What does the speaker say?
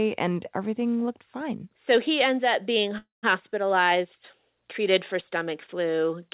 and everything looked fine. So he ends up being hospitalized. Treated for stomach flu,